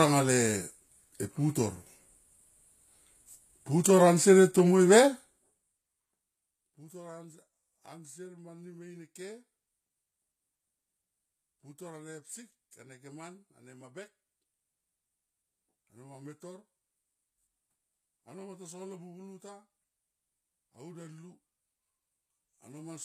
ale putor, putor ansie e tomoive, putor ansier mani me in e ke, putor ane psik ane geman ane mabek ano manga me tor, ano manga toso li bung uluta au den lu, ano man